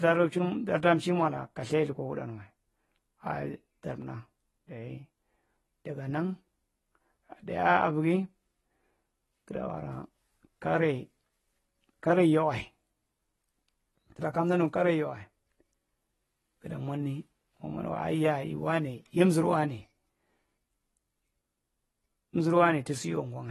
roochin daradaa’mchi mola kami luka huddan wa daraada rochin darada’mchi mola ka ithai luka hudan wa dar’mda dayi daga nang tnai avigi guda bara kare kkare’yowae sura kamdaa’nu kare yowae guda mot’ni mugu mot kanaa yaa yuwaa’nae yimzur’waanae emzur waanae tusu yoo ngwo’ngae.